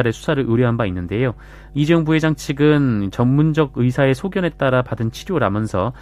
수사를 의뢰한 바 있는데요. 이재용 부회장 측은 전문적 의사의 소견에 따라 받은 치료라면서